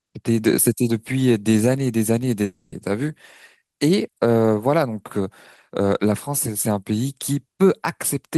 C'était de- c'était depuis des années, des années, des T'as vu? Et euh, voilà, donc euh, euh, la France, c'est c'est un pays qui peut accepter